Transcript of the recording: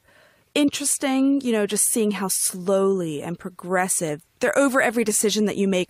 interesting, you know, just seeing how slowly and progressive they're over every decision that you make